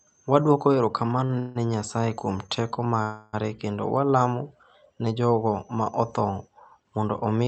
"Wadwoko erokamano Nyasaye kuom teko mare kendo walamo ne jogo ma otho mondo omigi